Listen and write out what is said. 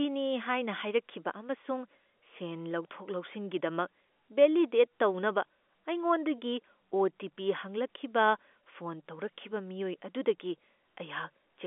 ꯍꯥꯏꯅ ꯍꯥꯏꯔꯛꯈꯤꯕ ꯑꯃꯁꯨꯡ ꯁꯦꯟ ꯂꯧꯊꯣꯛ ꯂꯧꯁꯤꯟꯒꯤꯗꯃꯛ ꯕꯦꯂꯤꯗꯦꯠ ꯇꯧꯅꯕ ꯑꯩꯉꯣꯟꯗꯒꯤ ꯑꯣ.ꯇꯤ.ꯄꯤ. ꯍꯪꯂꯛꯈꯤꯕ ꯐꯣꯟ ꯇꯧꯔꯛꯈꯤꯕ ꯃꯤꯑꯣꯏ ꯑꯗꯨꯗꯒꯤ ꯑꯩꯍꯥꯛ